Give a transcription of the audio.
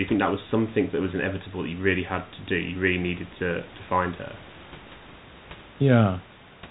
you think that was something that was inevitable that you really had to do you really needed to to find her yeah